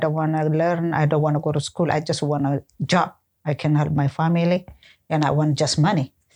don't want to learn. I don't want to go to school. I just want a job. I can help my family, and I want just money.